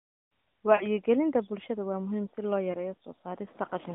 Wacyigelinta bulshada waa muhiim si loo yareeyo soo saarista qashinka.